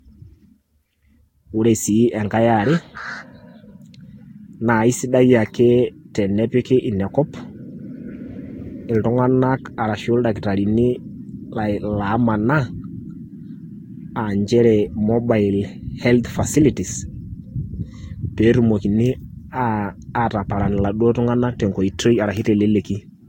Ore sii enkae eare , naa aisidai ake tenepiki inekop iltunganak arashu ildakatarini lomanaa aa nchere mobile health facilities peetumokini a ataparan iladuo tunganak arashu teleleki .